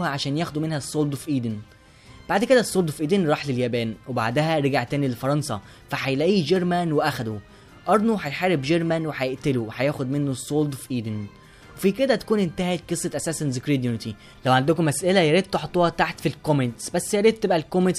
عشان ياخدوا منها السولد اوف ايدن بعد كده الصوت في ايدين راح لليابان وبعدها رجع تاني لفرنسا فهيلاقيه جيرمان واخده ارنو هيحارب جيرمان وهيقتله وهياخد منه السولد في ايدن وفي كده تكون انتهت قصه اساسنز كريد يونيتي لو عندكم اسئله يا ريت تحطوها تحت في الكومنتس بس يا ريت تبقى الكومنتس